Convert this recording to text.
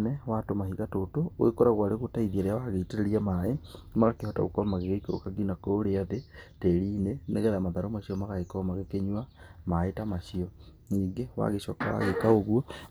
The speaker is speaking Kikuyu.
wa tũmahiga tũtũ ĩkoragwo arĩ gũteithia rĩrĩa wagĩitĩrĩria maĩ magakĩhota gũkorwo magĩgĩikũrũka ngina kũrĩa thĩ tĩri-inĩ nĩgetha matharũ macio magagĩkorwo magĩkĩnyua maĩ ta macio. Ningĩ wagĩcoka wagĩka ũguo